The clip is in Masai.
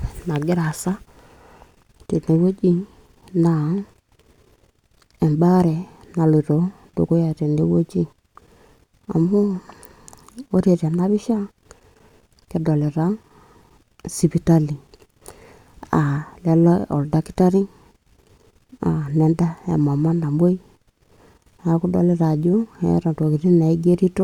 nagira aasa tene wueji naa embaare naloito dukuya tene wueji. Amu ore tena pisha kidolita sipitali a lele oldakitari naa nenda emama namwoi, niaku idolita ajo keeta ntokitin naigerito